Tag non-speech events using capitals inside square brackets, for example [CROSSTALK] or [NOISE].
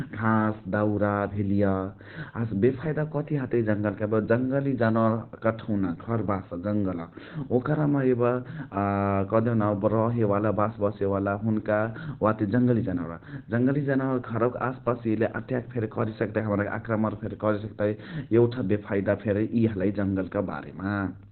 घाँस, दाउरा भेलिया हसे बेफाइदा कथि हतइ जङ्‌गलक जङ्‌गली जनावरक ठउना, घरबास जङ्‌गल, ओकरामा यब [HESITATION] कदेहुन रहेवाला बास बसे वाला हुनका वाते जङ्‌गली जनावर । जङ्‌गली जनावर घरवाक आसपास यइले अटेक करेसकतई आक्रमण फेरि करे सकतश यउठा बेफाइदा फेरि इय हलइ जङ्‌गलक बारेमा ।